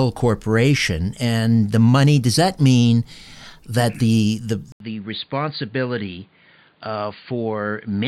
corporation, and the money does that mean that the the, the responsibility uh, for